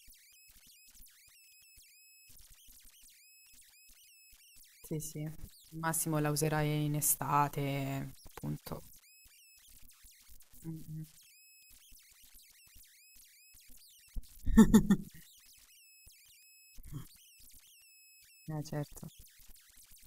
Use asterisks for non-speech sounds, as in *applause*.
Sì, sì. Al massimo la userai in estate, appunto. Mm, mm. *laughs* Eh, certo.